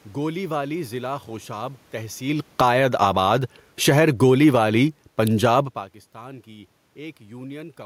گولیوالی ضلع خوشاب تحصيل قاٸدآباد شہر گولیوالی پنجاب پاکستان کی ایک یونین